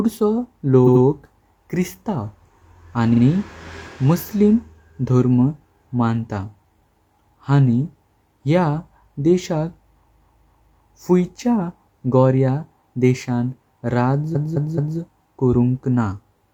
चौदसो लोक ख्रिस्ताव। आनी मुस्लीम धर्म मंता आनी ह्या देशाक फुयच्यार गोरया देशां राज करुंक ना।